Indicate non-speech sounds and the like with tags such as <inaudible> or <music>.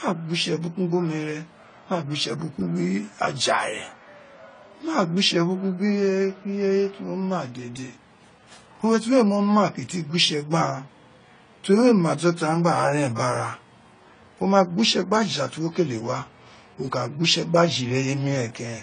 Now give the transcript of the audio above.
maa gwi tre burukun gbe ome re re, ma gwitse burukun gbe aja re, ma gwitse <noise> burukun gbe ireye ki ireye ti wo ma dede one ti we mo ma kito gwa itse gbe aghan, ten we ma to taghan gba ren gbe ara agha, wo ma gwitse gbe aja ti wo kele wa wo ka gwitse aja ireye miren keren